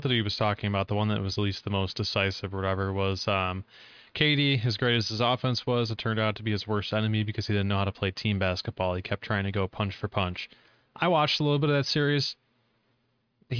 that he was talking about, the one that was at least the most decisive or whatever, was um, KD, as great as his offense was, it turned out to be his worst enemy because he didn't know how to play team basketball. He kept trying to go punch for punch. I watched a little bit of that series.